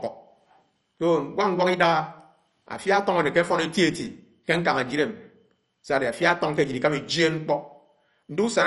ñwák-ñwák Idáhá afia átóng aneke áfón eti eti ke ñkang ájid em! sáádé àfia afóng ke ájid ikámá ijéd ñkpo nde ùsán